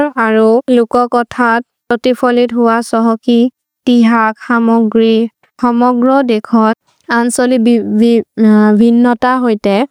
अरु लुकोर् कोथत् प्रोतिफोलिद् हुअ सोहोकि। तिहक् हमोग्रे। हमोग्रो देखोद् अन्सोलि विन्नोत होइते।